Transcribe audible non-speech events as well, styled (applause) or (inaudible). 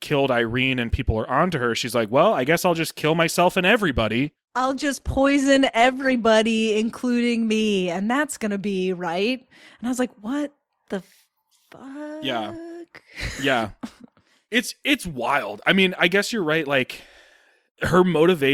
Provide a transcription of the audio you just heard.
killed Irene and people are onto her she's like well I guess I'll just kill myself and everybody I'll just poison everybody, including me, and that's gonna be right. And I was like, what the fuck? Yeah. Yeah. (laughs) it's it's wild. I mean, I guess you're right, like her motivation